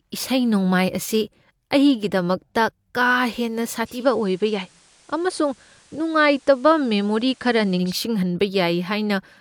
ꯏꯁꯩ ꯅꯣꯡꯃꯥꯏ ꯑꯁꯤ ꯑꯩꯒꯤꯗꯃꯛꯇ ꯀꯥ ꯍꯦꯟꯅ ꯁꯥꯊꯤꯕ ꯑꯣꯏꯕ ꯌꯥꯏ ꯑꯃꯁꯨꯡ ꯅꯨꯡꯉꯥꯏꯇꯕ ꯃꯦꯃꯣꯔꯤ ꯈꯔ ꯅꯤꯡꯁꯤꯡꯍꯟꯕ ꯌꯥꯏ ꯍꯥꯏꯅ